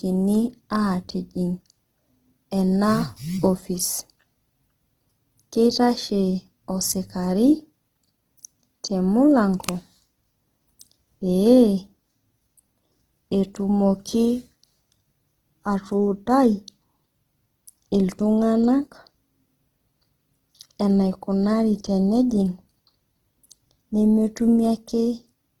aatijing enaposi. Keitashe orpolisi temulango peyie etumoki atuutai iltunganak enaikunari teneji nemetumi ake